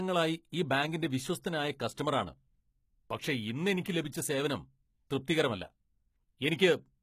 വർഷങ്ങളായി ഈ ബാങ്കിന്റെ വിശ്വസ്തനായ കസ്റ്റമറാണ്, പക്ഷേ ഇന്ന് എനിക്ക് ലഭിച്ച സേവനം തൃപ്തികരമല്ല. എനിക്ക്